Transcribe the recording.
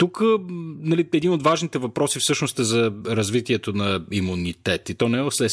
тук нали, един от важните въпроси всъщност е за развитието на имунитет. И то не е вследствие